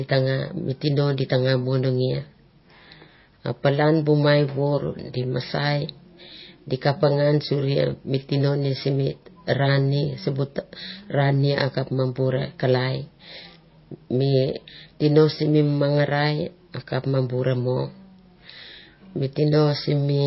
ta nga mi tino di ta nga monangia a palan bu mai bure di masai di kapa ngan suria mi tino simi na ni sibu ta ra nia a kap ma bure kalai mi tino simi mangarai a kap ma